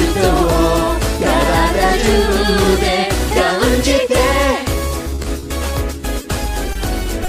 トを体中で感じて